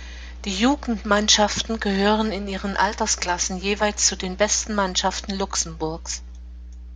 Die Jugendmannschaften gehören in ihren Altersklassen jeweils zu den besten Mannschaften Luxemburgs.